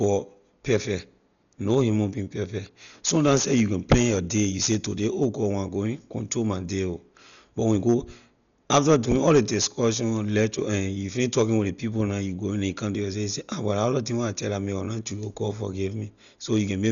god perfect no human being perfect sometime seh you can plan your day you say today oh god when I going control my day ho but when you go after doing all ley discussion lec- you finish talking with ley people na you going then you come to your seh but la other thing where I tell la man a wor na true ho god forgive me so you can make